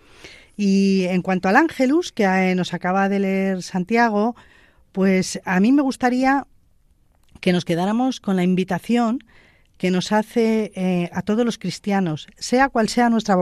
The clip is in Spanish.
Y en cuanto al ángelus que eh, nos acaba de leer Santiago, pues a mí me gustaría que nos quedáramos con la invitación que nos hace eh, a todos los cristianos, sea cual sea nuestra